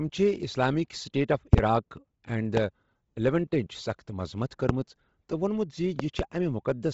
چھ Islamic state of Iraq and the لیونٹٕچ سخت مذمت کٔرمٕژ تہٕ وونمت زِ یہِ چھ اَمہِ مقدس